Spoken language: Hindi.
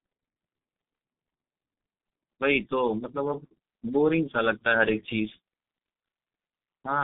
वही तो मतलब अब बोरिंग सा लगता है हर एक चीज हाँ